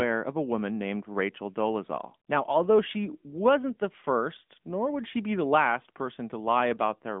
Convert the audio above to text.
aware of a woman named Rachel Dolezal. Now, although she wasn't the first, nor would she be the last person to lie about their